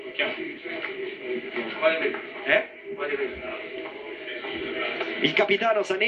eh? Il capitano Sanetti